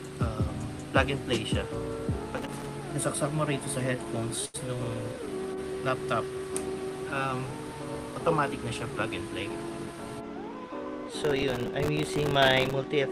um, plug and play siya. Pag nasaksak mo rito sa headphones ng laptop um, automatic na siya plug and play. So yun, I'm using my